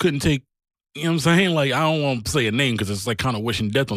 couldn't take, you know what I'm saying? Like, I don't want to say a name because it's like kind of wishing death on